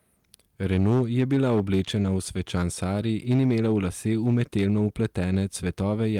Renu je bila oblečena v svečan sari in imela v lase umetelno vpletene cvetove